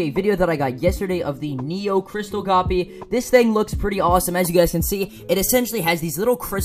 a video that I got yesterday of the Neo Crystal Goppy. This thing looks pretty awesome. As you guys can see, it essentially has these little crystals